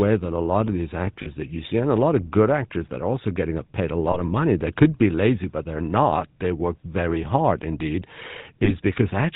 way that a lot of these actors that you see, and a lot of good actors that are also getting paid a lot of money, they could be lazy, but they're not. They work very hard indeed, is because they actually